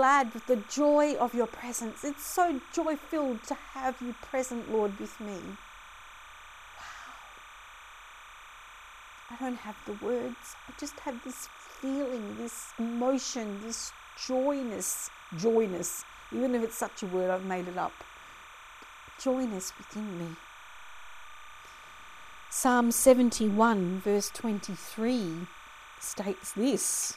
glad with the joy of your presence. It's so joy filled to have you present, Lord, with me. Wow. I don't have the words. I just have this feeling, this emotion, this joyness, joyness, even if it's such a word, I've made it up. Joyness within me. Psalm 71, verse 23, states this